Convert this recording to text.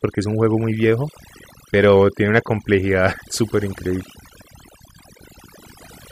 porque es un juego muy viejo, pero tiene una complejidad súper increíble.